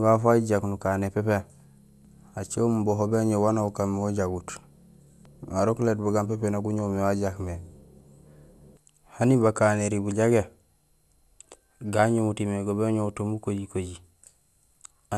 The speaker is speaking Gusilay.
waaf wajajak nukané pépé acé umubo ho béñoow waan aw ukaan mé ujagut marok lét bugaan pépé nak gunoow mé wa jakmé hani bakanéri bujagé gañumuti mé go béñoow to mukojikoji